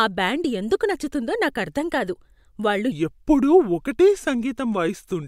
ఆ బ్యాండ్ ఎందుకు నచ్చుతుందో నాకర్థం కాదు. వాళ్ళు ఎప్పుడూ ఒకటే సంగీతం వాయిస్తుంటారు.